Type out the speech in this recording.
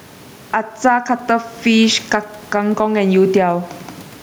acar cuttlefish kang Kang Kong and youtiao